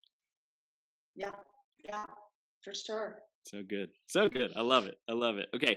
Yeah. Yeah. For sure. So good. So good. I love it. I love it. Okay.